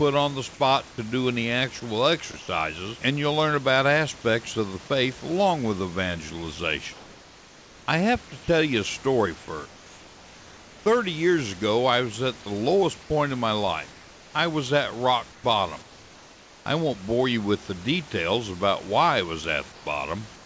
put on the spot to do any actual exercises, and you'll learn about aspects of the faith along with evangelization. I have to tell you a story first. Thirty years ago, I was at the lowest point of my life. I was at rock bottom. I won't bore you with the details about why I was at the bottom.